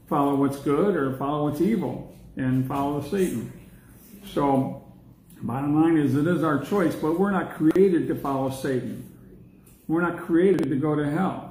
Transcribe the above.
follow what's good or follow what's evil and follow Satan. So bottom line is it is our choice, but we're not created to follow Satan. We're not created to go to hell.